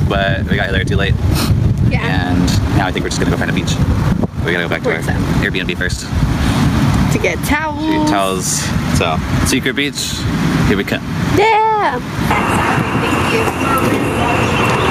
but we got there too late. Yeah. And now I think we're just gonna go find a beach. But we gotta go back to our Airbnb first. To get towels. To get towels. So, secret beach, here we come. Yeah.